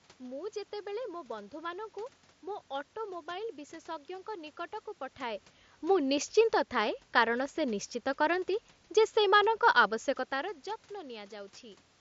ମୁଁ ଯେତେବେଳେ ମୋ ବନ୍ଧୁମାନଙ୍କୁ ମୋ ଅଟୋମୋବାଇଲ୍ ବିଶେଷଜ୍ଞଙ୍କ ନିକଟକୁ ପଠାଏ, ମୁଁ ନିଶ୍ଚିନ୍ତ ଥାଏ କାରଣ ସେ ନିଶ୍ଚିତ କରନ୍ତି ଯେ ସେମାନଙ୍କ ଆବଶ୍ୟକତାର ଯତ୍ନ ନିଆଯାଉଛି।